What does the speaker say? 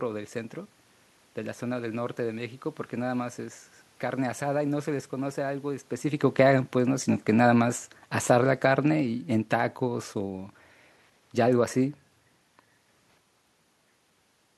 o del centro, de la zona del norte de México, porque nada más es carne asada y no se les conoce algo específico que hagan, pues, ¿no? Sino que nada más asar la carne y en tacos o ya algo así.